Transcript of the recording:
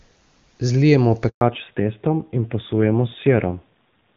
Zlijemo v pekač s testom in posujemo s sirom.